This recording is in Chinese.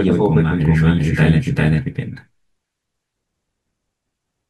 以后会回国吗？还是说一直待在这边呢？